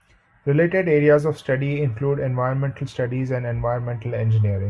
Related areas of study include environmental studies and environmental engineering.